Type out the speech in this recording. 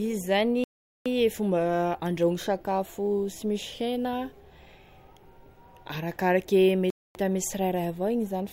Izy zany e fomba handrahoigny sakafo sy misy hena, arakaraky e mety ame sirairay avao igny zany